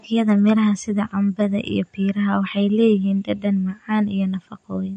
Dalagyada miraha sida canbada iyo piira waxay leeyihiin dhadhan macaan iyo nafaqooyin.